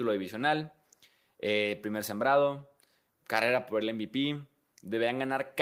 divisional. Eh, primer sembrado. Carrera por el MVP. Deberían ganar